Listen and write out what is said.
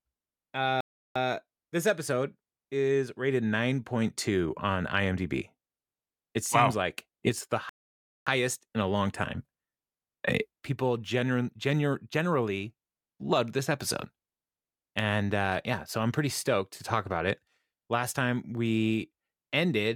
uh, this episode is rated 9.2 on IMDb. It seems wow. like it's the highest in a long time. Eh, people gener- gener- generally loved this episode. And uh, yeah, so I'm pretty stoked to talk about it. Last time we ended